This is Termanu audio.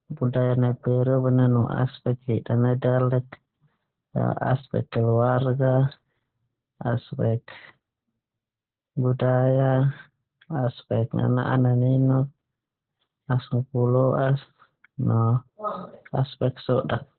Budaya nai peru ia boe nanu aspke hida nai dalek aspek keluarga, aspek budaya, aspke nana'a nininuk, aspek bualoas no aspek sodak.